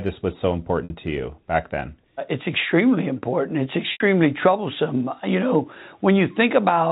this was so important to you back then. It's extremely important. It's extremely troublesome. You know, when you think about